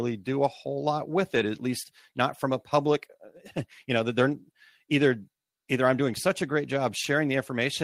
do a whole lot with it, at least not from a public, you know, that they're either either I'm doing such a great job sharing the information